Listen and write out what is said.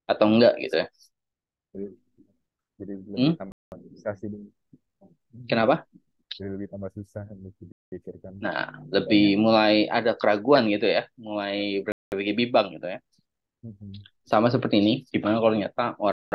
atau enggak gitu ya jadi, lebih hmm? tambah susah sih kenapa jadi lebih tambah susah untuk dipikirkan nah lebih mulai ada keraguan gitu ya mulai berpikir bimbang gitu ya mm -hmm sama seperti ini gimana kalau nyata orang